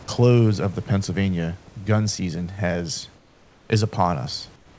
close of the Pennsylvania gun season has is upon us.